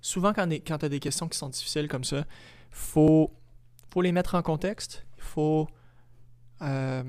Souvent, quand, quand tu as des questions qui sont difficiles comme ça, faut, faut les mettre en contexte. Il faut, euh,